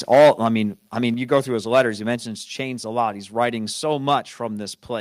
all. I mean, I mean, you go through his letters. He mentions chains a lot. He's writing so much from this place.